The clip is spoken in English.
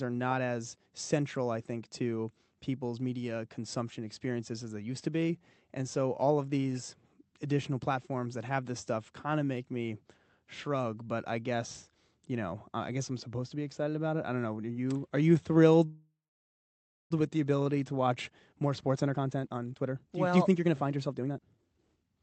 are not as central, I think, to people's media consumption experiences as they used to be. And so all of these additional platforms that have this stuff kind of make me shrug, but I guess you know, I guess I'm supposed to be excited about it. I don't know. Are you are you thrilled with the ability to watch more Sports Center content on Twitter? Do, well, you, do you think you're going to find yourself doing that?